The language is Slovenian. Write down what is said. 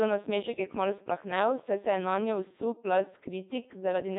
nasmešek je kmalu splahnel, saj se je nanjo usul plaz kritik zaradi